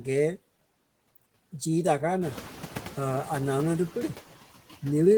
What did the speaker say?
gɛɛ zìi da káa naa nanɔ̂ɔ tí pili líli